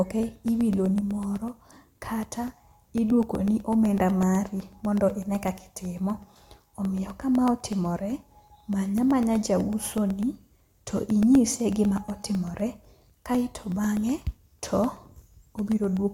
duoke iwiloni moro kata iduokoni omenda mari mondo ine kaka itimo omiyo ka ma otimore many amanya jausoni to inyise gima otimore kaeto bang'e to obiro